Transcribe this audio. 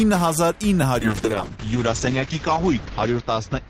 79900 դրամ, հյուրասենյակի կահույք 119000